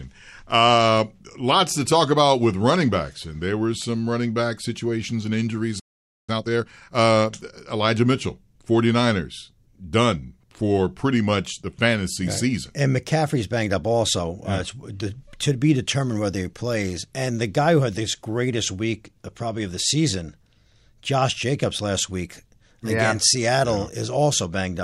Uh, lots to talk about with running backs, and there were some running back situations and injuries out there. Uh, Elijah Mitchell, 49ers, done for pretty much the fantasy right. season. And McCaffrey's banged up also. Uh, yeah. Uh, the to be determined whether he plays. And the guy who had this greatest week, uh, probably of the season, Josh Jacobs last week against Seattle, yeah. is also banged